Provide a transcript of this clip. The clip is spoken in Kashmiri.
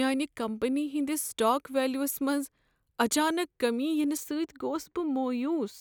میانہ کمپٔنی ہنٛدس سٹاک ویلیُوس منٛز اچانک کٔمی ینہٕ سۭتۍ گوس بہٕ مایوٗس۔